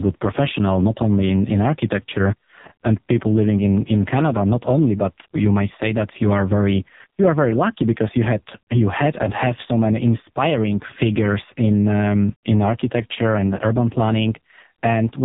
good professional, not only in, in architecture and people living in, in Canada, not only, but you might say that you are very you are very lucky because you had you had and have so many inspiring figures in um, in architecture and urban planning. And